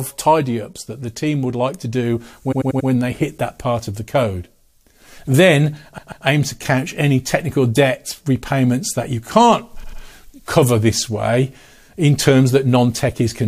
tidy ups that the team would like to do when they hit that part of the code. Then aim to catch any technical debt repayments that you can't cover this way in terms that non techies can